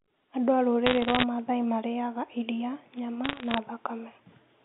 Andũ a rũrĩrĩ rwa Maasai marĩĩaga iria, nyama, na thakame.